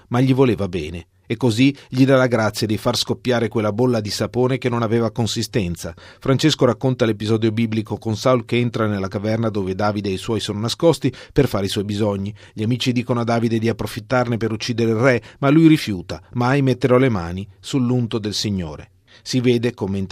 ma gli voleva bene e così gli dà la grazia di far scoppiare quella bolla di sapone che non aveva consistenza. Francesco racconta l'episodio biblico con Saul che entra nella caverna dove Davide e i suoi sono nascosti per fare i suoi bisogni. Gli amici dicono a Davide di approfittarne per uccidere il re, ma lui rifiuta, mai metterò le mani sull'unto del Signore. Si vede, commenta